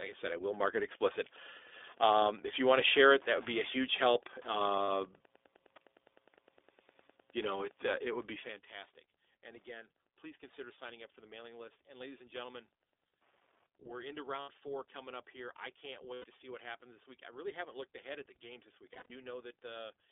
I said, I will mark it explicit. Um, if you want to share it, that would be a huge help. Uh, you know, it uh, it would be fantastic. And again, please consider signing up for the mailing list. And ladies and gentlemen, we're into round four coming up here. I can't wait to see what happens this week. I really haven't looked ahead at the games this week. I do know that uh,